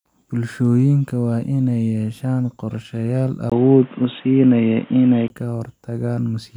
Bulshooyinka waa inay yeeshaan qorsheyaal awood u siinaya inay ka hortagaan